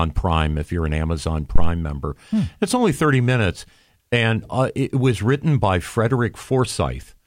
on Prime if you're an Amazon Prime member. Hmm. It's only thirty minutes, and uh, it was written by Frederick Forsyth